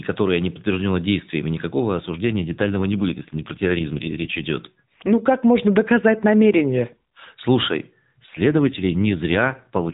которое не подтверждено действиями, никакого осуждения детального не будет, если не про терроризм речь идет. Ну как можно доказать намерение? Слушай, следователи не зря